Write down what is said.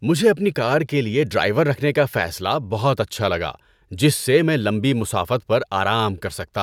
مجھے اپنی کار کے لیے ڈرائیور رکھنے کا فیصلہ بہت اچھا لگا جس سے میں لمبی مسافت پر آرام کر سکتا